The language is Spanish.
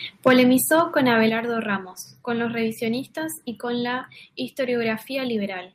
Polemizó con Abelardo Ramos, con los revisionistas y con la historiografía liberal.